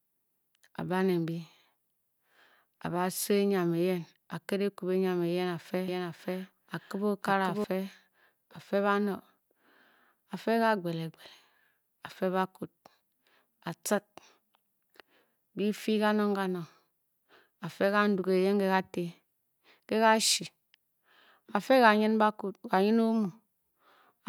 a-ba ne mbi, a-ba so enyiam, eyen a-ked ekwob enyiam a fe a-kubǐ okare a-fe, a-fe bano, a- fe kagbele gbile a-fe bakwud, atcid, byi fii kanong kanong a-fe kanduge eyen ke kate, ke-kashii a-fe kamyin bakwud kanyin omu,